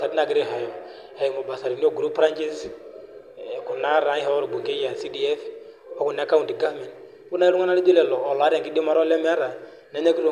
basarini nagirai aishooyo eimu mbasarani ore nai ltunganak lijo lolo olotta enkidimata olemeeta nenyoki